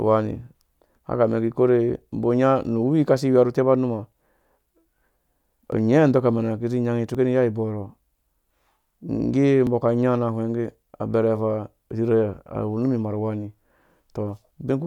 uwani, haka umɛn iki nu uwuruwi akosi iwea nu tepa unuma unyɛ̃ undoka mi iki nyãnga itsuke ri iya ibo haro ngge umbo aki inya na ahwɛng angge abɛrɛ fa irhirhe awu unum imar uwani uto ubin